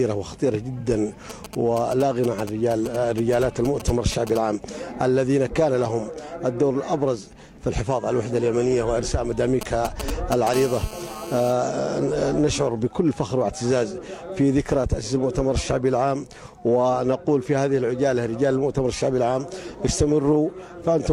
وخطيرة جدا ولا غنى عن رجال رجالات المؤتمر الشعبي العام الذين كان لهم الدور الأبرز في الحفاظ على الوحدة اليمنية وإرساء مداميكها العريضة آه، نشعر بكل فخر واعتزاز في ذكرى تأسيس المؤتمر الشعبي العام ونقول في هذه العجالة رجال المؤتمر الشعبي العام استمروا فأنتم